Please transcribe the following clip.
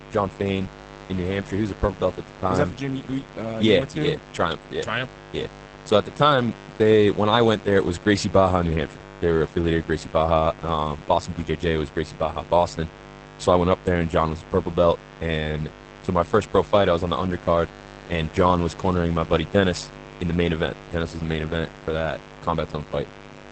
John Fain in New Hampshire, he was a purple belt at the time. Is that the gym you, uh, yeah, went to? Yeah, Triumph. Yeah, Triumph. Yeah. So at the time, they when I went there, it was Gracie Barra, New Hampshire. They were affiliated with Gracie Barra. Um, Boston BJJ was Gracie Barra, Boston so I went up there and John was a purple belt. And so my first pro fight, I was on the undercard and John was cornering my buddy Dennis in the main event. Dennis was the main event for that combat zone fight.